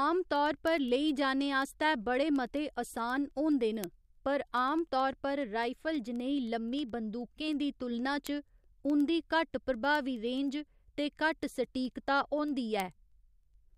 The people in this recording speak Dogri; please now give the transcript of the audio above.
आम तौर पर लेई जाने आस्तै बड़े मते असान होंदे न, पर आमतौर पर राइफल जनेही लम्मी बंदूकें दी तुलना च उं'दी घट्ट प्रभावी रेंज ते घट्ट सटीकता होंदी ऐ।